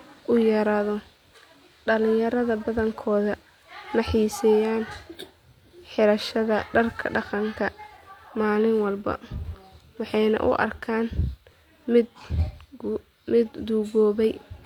uu yaraado dhalinyarada badankoodu ma xiiseeyaan xirashada dharka dhaqanka maalin walba waxayna u arkaan mid duugoobay